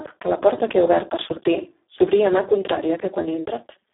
que la porta que he obert per sortir s'obria a mà contrària que quan hi he entrat.